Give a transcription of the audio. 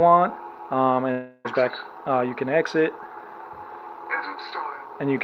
want um, and goes back. Uh, you can exit, and you